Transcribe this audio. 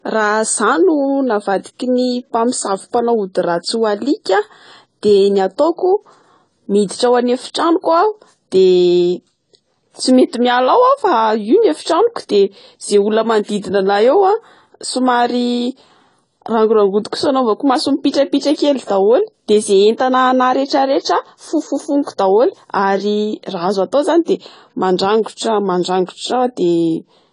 aminao araka ny tontolo